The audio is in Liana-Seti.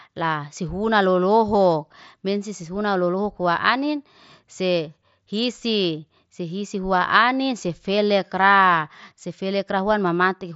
lasihuna lolohho. Mensi sihuna loloho hua anin, se hisi. Se hisi hua anin, se felek raa. Se felekra huan mamati